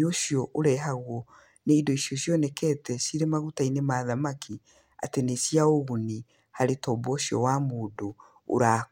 ũcio ũrehagwo nĩ indo icio cionekete cirĩ maguta-inĩ mathamaki, atĩ nĩ cia ũguni harĩ tombo ũcio wa mũndũ ũrakũra.